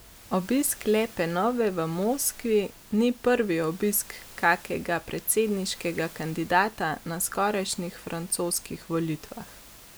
Obisk Le Penove v Moskvi ni prvi obisk kakega predsedniškega kandidata na skorajšnjih francoskih volitvah.